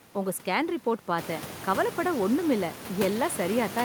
உங்க scan report பார்த்தேன்.. கவலைப் பட ஒண்ணுமில்ல. எல்லாம் சரியாத் தான்